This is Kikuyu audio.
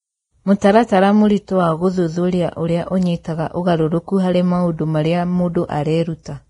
Mũtaratara mũritũ wa gũthuthuria ũrĩa ũnyitaga ũgarũrũku harĩ maũndũ marĩa mũndũ areruta